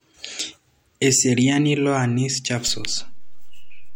Eseriani loannis Chapsos.